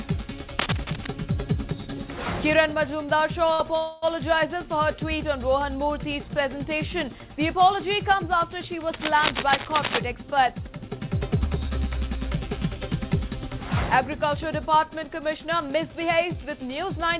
Kiran Mazumdar Shaw apologizes for her tweet on Rohan Murty's presentation. The apology comes after she was slammed by corporate experts. Agriculture Department Commissioner misbehaves with News 9